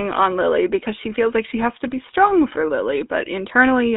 on Lili because she feels like she has to be strong for Lili, but internally,